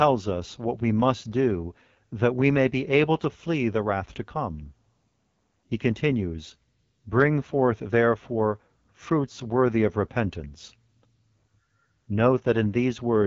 tells us what we must do that we may be able to flee the wrath to come. He continues, Bring forth, therefore, fruits worthy of repentance. Note that in these words,